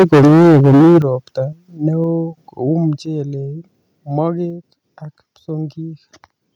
komye Komii robta neoo kou mchelek, mogek ak psongik